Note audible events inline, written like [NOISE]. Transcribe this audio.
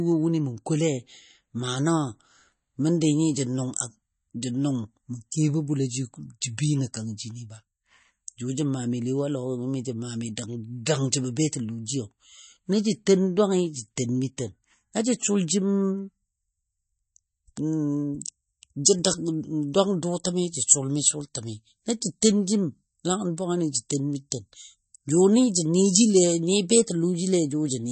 wo wʊni mə kole mana məndi nyɨ jə nʊng mə kebɔ bwalaji jə bəi nə kang jini ba. Jʊ jə maa mile wo lɔgo gəmi jə maani dəng dəng jəbɔ betɔlɔjiyo, na jə ten dwangɨ, jə ten mi ten, na jə suljim [HESITATION] dwang dʊtəmi jə sʊlmi sʊltəmi, na jə tenjim langən bwangəni jə ten mi ten. Jʊnɨ jə ni betɔlɔgilei jʊ jə